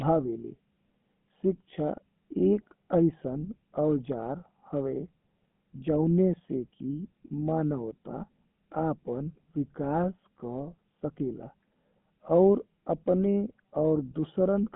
निभावेले। शिक्षा एक अइसन औजार हवे जौन से कि मानवता आपन विकास कई सकेले और अपने और दूसरन